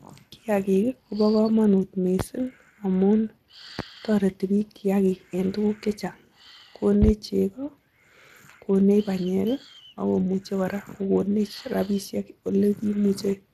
kiagiik kopa kamanut missing amun konuu chegoo ,rapisheek chechang